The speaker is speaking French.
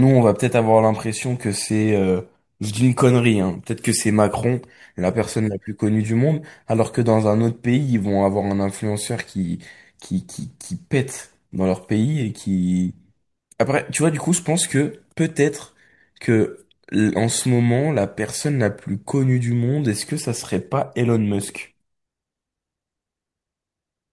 nous, on va peut-être avoir l'impression que c'est, euh, je dis une connerie, hein, peut-être que c'est Macron, la personne la plus connue du monde, alors que dans un autre pays, ils vont avoir un influenceur qui qui qui, qui pète dans leur pays et qui. Après, tu vois, du coup, je pense que peut-être que l- en ce moment, la personne la plus connue du monde, est-ce que ça serait pas Elon Musk?